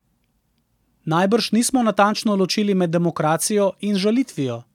Najbrž nismo natančno ločili med demokracijo in žalitvijo.